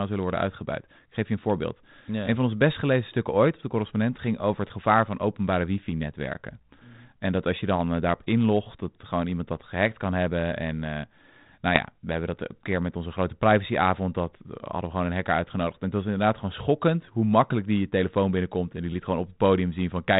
zullen worden uitgebuit. Ik geef je een voorbeeld. Een van onze best gelezen stukken ooit op de correspondent ging over het gevaar van openbare wifi-netwerken. En dat als je dan eh, daarop inlogt, dat gewoon iemand dat gehackt kan hebben en... Eh, nou ja, we hebben dat een keer met onze grote privacyavond. Dat hadden we gewoon een hacker uitgenodigd. En het was inderdaad gewoon schokkend hoe makkelijk die je telefoon binnenkomt. En die liet gewoon op het podium zien van... Kijk,